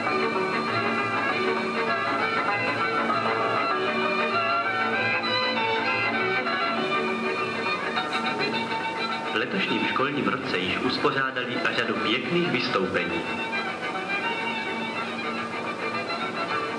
letošním školním roce již uspořádali řadu pěkných vystoupení.